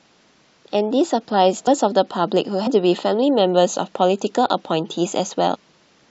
and this applies to members of the public who happen to be family members of political appointees as well